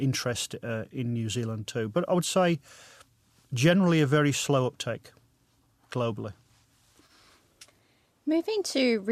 interest uh, in New Zealand too, but I would say generally a very slow uptake globally. Moving to